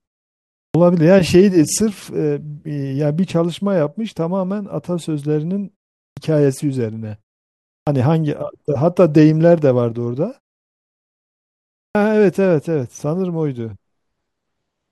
olabilir. Yani şey değil, sırf e, bir- yani bir çalışma yapmış tamamen atasözlerinin hikayesi üzerine. Hani hangi hatta deyimler de vardı orada. Ha evet evet evet sanırım oydu.